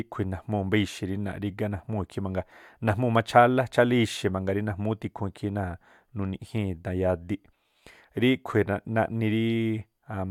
ríꞌkhui̱ najmúu̱ mbá ixi̱ rí rígá ikhí mangaa, najmúu̱ má chálá, chálá ixi̱ najmúu̱ mangaa rí najmúú tikhuun ikhí náa̱ nuni̱ꞌjii̱n dayadiꞌ. Ríꞌkhui̱ naꞌni ríí